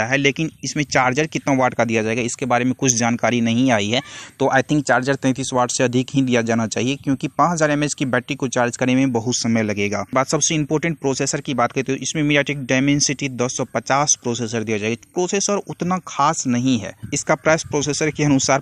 है लेकिन इसमें चार्जर कितना वाट का दिया जाएगा इसके बारे में कुछ जानकारी नहीं आई है तो आई थिंक चार्जर तैंतीस वाट से अधिक ही दिया जाए जाना चाहिए क्योंकि पाँच हज़ार की बैटरी को चार्ज करने में बहुत समय लगेगा बात सबसे इंपोर्टेंट प्रोसेसर की बात करें तो इसमें मीडियाटेक डायमेंसिटी 250 प्रोसेसर दिया जाएगा प्रोसेसर उतना खास नहीं है इसका प्राइस प्रोसेसर के अनुसार